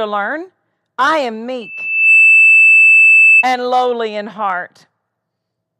to learn. I am meek and lowly in heart.